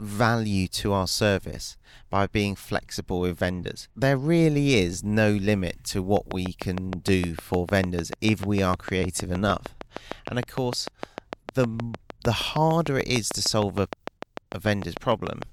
value to our service by being flexible with vendors. There really is no limit to what we can do for vendors if we are creative enough. And of course, the the harder it is to solve a, a vendor's problem,